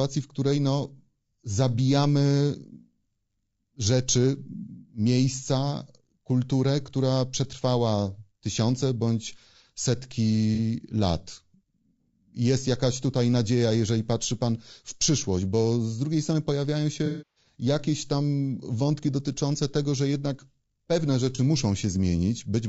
w której no, zabijamy rzeczy, miejsca, kulturę, która przetrwała tysiące bądź setki lat. Jest jakaś tutaj nadzieja, jeżeli patrzy Pan w przyszłość, bo z drugiej strony pojawiają się jakieś tam wątki dotyczące tego, że jednak pewne rzeczy muszą się zmienić, być